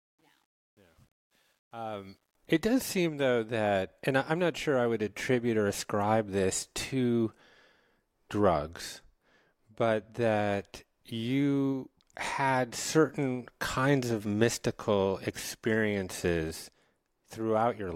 now. Yeah. Um, it does seem, though, that, and I'm not sure I would attribute or ascribe this to drugs, but that you had certain kinds of mystical experiences throughout your